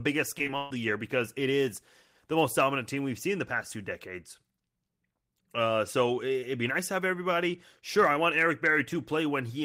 biggest game of the year because it is the most dominant team we've seen the past two decades. Uh, so it, would be nice to have everybody. Sure, I want Eric Berry to play when he